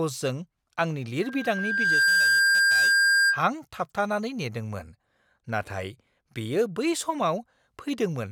ब'सजों आंनि लिरबिदांनि बिजिरसंनायनि थाखाय हां थाबथानानै नेदोंमोन, नाथाय बेयो बै समाव फैदोंमोन